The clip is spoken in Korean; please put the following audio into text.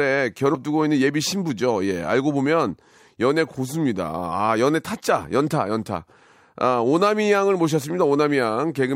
결혼 앞두고 있는 예비 신부죠. 예, 알고 보면 연애 고수입니다. 아, 연애 타짜, 연타, 연타. 아, 오나미 양을 모셨습니다. 오나미 양.